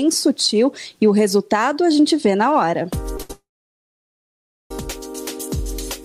sutil e o resultado a gente vê na hora.